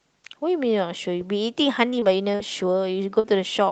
what you mean you not sure you have been eating honey but you not sure you should go to the shop